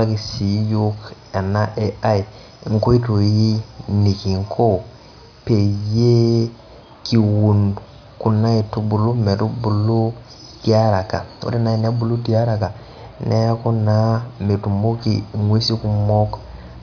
sii iyok ena AI inkoitoi nekinko peyiee kiun kuna aitubulu metubulu tiaraka ore nayi tenebulu tiaraka neeku naa metuumoki ingwesi